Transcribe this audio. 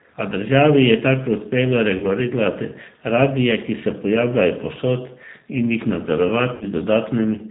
A državi je tako uspelo regulirati radie, ki se pojavljajo povsod, in jih nadzorovati z dodatnimi